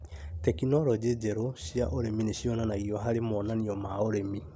Tekinorojĩ njerũ cia ũrĩmi nĩcionanagio harĩ monanio ma ũrĩmi